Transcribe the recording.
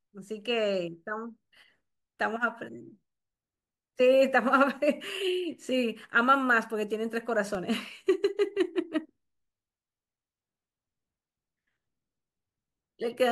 Así que estamos, estamos aprendiendo. Sí, estamos aprendiendo. Sí, aman más porque tienen tres corazones. Le quedan